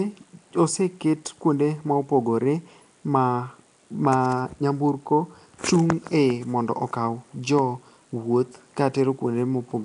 oseket kuonde mopogore ma nyamburko chung'e mondo okaw jowuoth katero kuonde ma opogore